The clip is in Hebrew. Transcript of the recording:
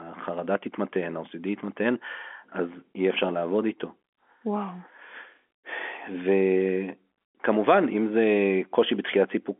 החרדה תתמתן ה-OCD יתמתן אז אי אפשר לעבוד איתו. וואו. וכמובן אם זה קושי בתחיית